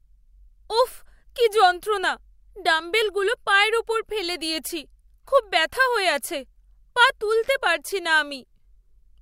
ওফ! কি যন্ত্রণা। ডাম্বেলগুলো পায়ের ওপর ফেলে দিয়েছি, খুব ব্যাথা হয়ে আছে। পা তুলতে পারছি না আমি।